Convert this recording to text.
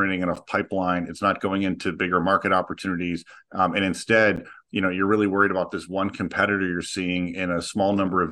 enough pipeline it's not going into bigger market opportunities um, and instead you know you're really worried about this one competitor you're seeing in a small number of